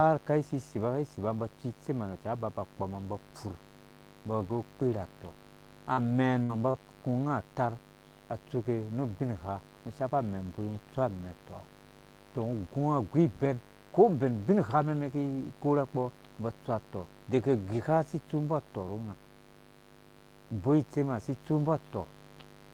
kai sisi ba koi siba umbɔ atsu itsema nɔ cɛ ungo aba ba akpɔma umbo apfurh umbɔ agɛ ukpior atɔɔ amɛɛ nɔ umbɔ aku unga atar atsuka nu ubingha as hapa amɛ unboi ungo utsu amɛ tɔɔ tɔ ungo ugu unga agu ibɛn ko bɛn ubin hamen umen iki ikorha kpɔ umbɔ atsu atoo ru nga uboi itsɛm isi itsumbɔ atɔɔ